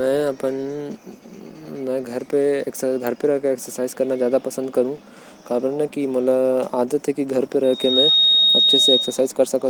में घर पे कसरत करना पसंद करहु काहे। की मोके अकेले कसरत करे में ज्यादा अच्छा लगेल।